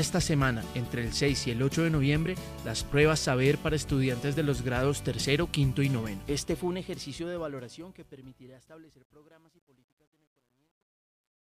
esta semana, entre el 6 y el 8 de noviembre, las pruebas Saber para estudiantes de los grados tercero, quinto y noveno. Este fue un ejercicio de valoración que permitirá establecer programas y políticas de mejoramiento de la mano